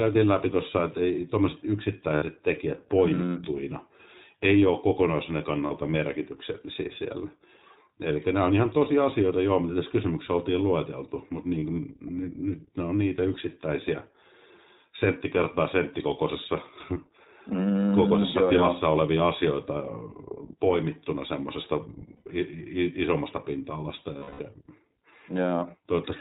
käytiin läpi tuossa, että tuommoiset yksittäiset tekijät poimittuina mm. ei ole kokonaisuuden kannalta merkityksellisiä siellä. Eli nämä on ihan tosi asioita, joo, mitä tässä kysymyksessä oltiin lueteltu, mutta niin nyt, nyt ne on niitä yksittäisiä sentti kertaa kokoisessa, mm, kokoisessa joo, tilassa joo. olevia asioita poimittuna semmoisesta isommasta pinta-alasta, Joo. Toivottavasti